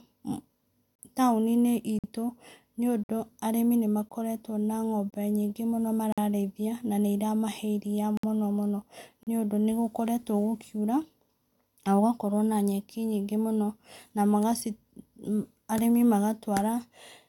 taũni-inĩ itũ, nĩũndũ arĩmi nĩ makoretwo na ng'ombe nyingĩ mũno mararĩithia na nĩ iramahe iria mũno mũno, nĩũndũ nĩgũkoretwo gũkiura na gũgakorwo na nyeki nyingĩ mũno na arĩmi magatwara